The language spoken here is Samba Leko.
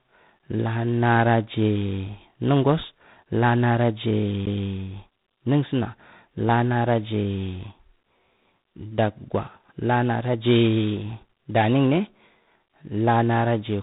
laa naraa je nungwas, laa naraa je ningsiinaa, laa naraa je daggwaa, laa naraa je daning ne, laa naraa je